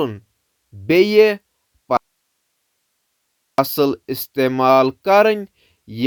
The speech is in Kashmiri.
تہٕ فصل وۄپداوٕنۍ